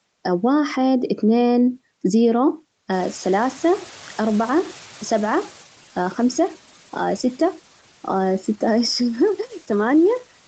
واحد، اثنين، زيرو، أثلاثة، أربعة، سبعة، خمسة، ستة، ستةعشر، ثمانية،